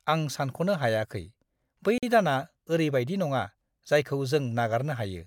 आं सानख'नो हायाखै! बै दाना ओरैबायदि नङा, जायखौ जों नागारनो हायो।